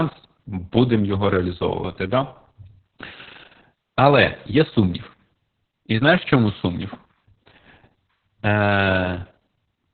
шанс, будемо його реалізовувати. Да? Але є сумнів. І знаєш, в чому сумнів? Е,